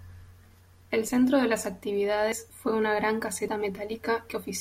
El centro de las actividades fue una gran caseta metálica que